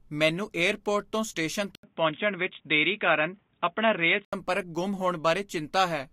ਮੈਨੂੰ ਏਅਰਪੋਰਟ ਤੋਂ ਸਟੇਸ਼ਨ ਤੱਕ ਪਹੁੰਚਣ ਵਿੱਚ ਦੇਰੀ ਕਾਰਨ ਆਪਣਾ ਰੇਲ ਸੰਪਰਕ ਗੁੰਮ ਹੋਣ ਬਾਰੇ ਚਿੰਤਾ ਹੈ।